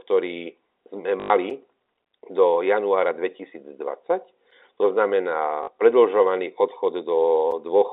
ktorý sme mali do januára 2020, to znamená predlžovaný odchod do dôchodku